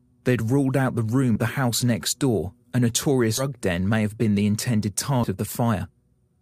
They'd ruled out the rumour the house next door a notorious drug den may have been the intended target of the fire.